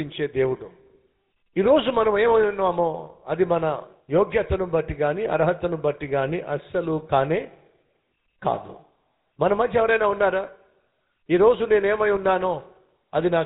దేవుడు ఈరోజు మనం ఏమై ఉన్నామో అది మన యోగ్యతను బట్టి కానీ అర్హతను బట్టి కానీ అస్సలు కానే కాదు మన మధ్య ఎవరైనా ఉన్నారా ఈరోజు నేనేమై ఉన్నానో అది నా